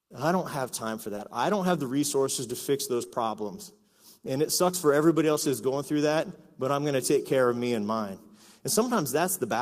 I don't have time for that. I don't have the resources to fix those problems. And it sucks for everybody else who's going through that, but I'm going to take care of me and mine. And sometimes that's the battle